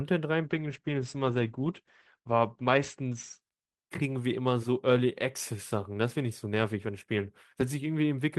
Content reinbringen in Spielen, ist immer sehr gut, aber meistens kriegen wir immer so Early Access Sachen. Das finde ich so nervig an Spielen. Es hat sich irgendwie entwickelt,